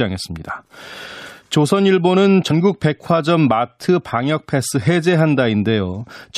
주장했습니다. 조선일보는 전국 백화점 마트 방역 패스 해제한다인데요.